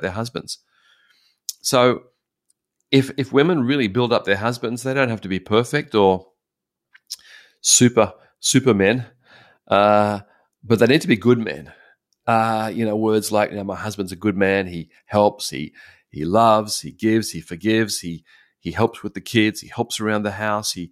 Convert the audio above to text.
their husbands. So, if if women really build up their husbands, they don't have to be perfect or super super men. Uh, but they need to be good men. Uh, you know, words like, you know, my husband's a good man. He helps. He he loves. He gives. He forgives. He he helps with the kids. He helps around the house. He